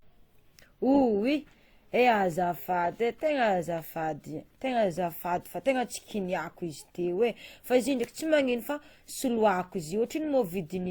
Oh oy e azafady e tegna azafady tegna azafady fa tegna tsy kiniako izy teo fa izy io ndraiky tsy magnino fa soloàko izy io oatrino moa vidin'izy